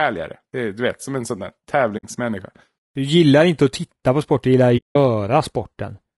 jag det. det är, du vet, som en sån där tävlingsmänniska. Du gillar inte att titta på sport, du gillar att göra sporten.